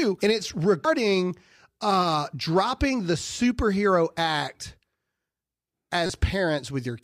and it's regarding uh, dropping the superhero act as parents with your